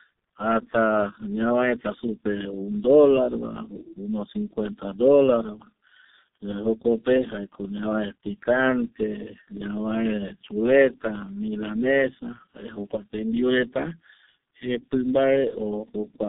hasta supe un dólar va uno cincuenta dólar jokope jaeko ñavae picante ñavae chuleta milanesa jae jokua tembiu reta jepi mbae o jae jokua